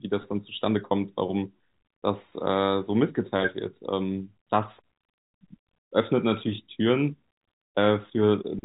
wie das dann zustande kommt, warum das äh, so mitgeteilt wird. Ähm, das öffnet natürlich Türen äh, für